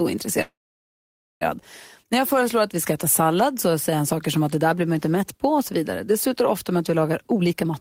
ointresserad. När jag föreslår att vi ska äta sallad så säger han saker som att det där blir man inte mätt på och så vidare. Det slutar ofta med att vi lagar olika